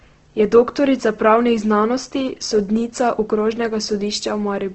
Je doktorica pravnih znanosti, sodnica Okrožnega sodišča v